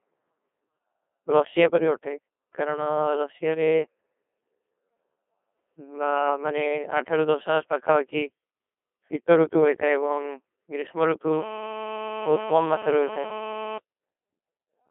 ରୋଶିଯା ପର ହୋତେ। ପୂଲ୍ଲେଂଡ ପାଣିପାଗ ଭାରତା ଦେଶାଟର ବହୁତ ଅଲଗା ହୋତେ, ଯହାଁ ପାଣିପାଗ ରୋଶିଯା ପର ହୋତେ।